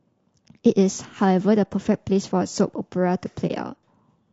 it is however the perfect place for a soap opera to play out